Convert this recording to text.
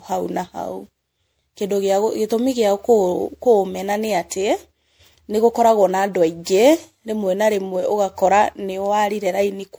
hau na hau. Gĩtũmi gĩa kũũmena nĩ atĩ, nĩ gũkoragwo na andũ aingĩ rĩmwe na rĩmwe ũgakora nĩ warire raini